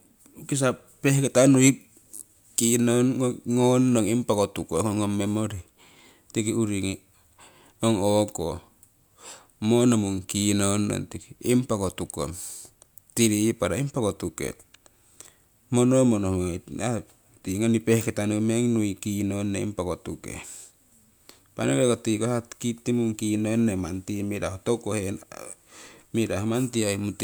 u'kisa pehkita nui kiinoi ngnong impako tukong ho ngong memory tiki uringi ong o'ko moo nomung kinonnong tiki impako tuukong, tiripara impako tuuke. Monomo nohungee tii ngoni pehkita niu kinnon nee impako tuuke. Impah tii hiya kinnongne tii mara mirahu tokuko he manni tii oi